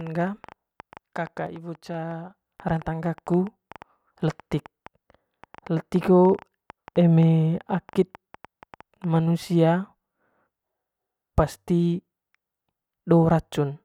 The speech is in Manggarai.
ga kaka iwo ca rantang gaku letik, letik hoo eme akit manusia pasti do racun